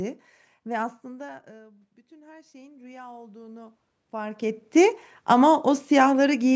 Ve aslında e, bütün her şeyin rüya olduğunu fark etti. Ama o siyahları